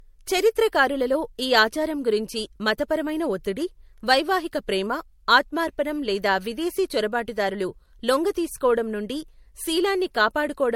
చరిత్రకారులలో, ఈ ఆచారం గురించి మతపరమైన వత్తిడి, వైవాహిక ప్రేమ, ఆత్మార్పణం లేదా విదేశీ చొరబాటుదారులు లొంగదీసుకోవడం నుండి శీలాన్ని కాపాడుకోవటం